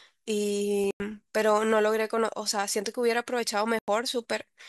Y, pero no logré cono- o sea, siento que hubiera aprovechado mejor súper